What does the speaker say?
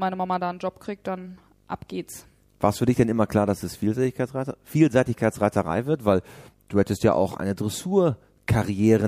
meine Mama da einen Job kriegt, dann ab geht's. War es für dich denn immer klar, dass es Vielseitigkeitsreiter, Vielseitigkeitsreiterei wird? Weil du hättest ja auch eine Dressur Karriere